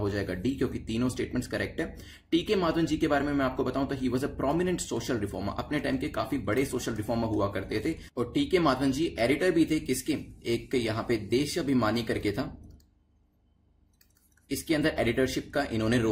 हो जाएगा डी क्योंकि तीनों स्टेटमेंट्स करेक्ट है टी के माधवन जी के बारे में मैं आपको बताऊं तो he was a prominent social reformer अपने टाइम के काफी बड़े सोशल रिफॉर्मर हुआ करते थे और टी के माधवन जी एडिटर भी थे किसके एक यहाँ पे अभिमानी करके था इसके अंदर एडिटरशिप का इन्होंने रोल